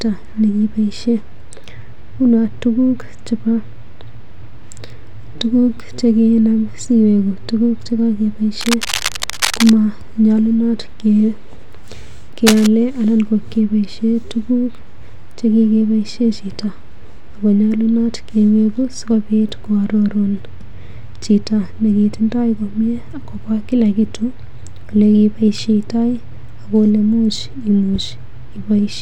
ne kiboisie. Ngunon tuguk chekinam siwegu, tuguk che kogeboisie komanyolunot keale, anan keboisien, tuguk che kigeboisie chito komanyalunoto kiwegu sikoarorun chito nekitindoi agobo kila kitu ole kiboisioitoi ak ole imuch iboisie.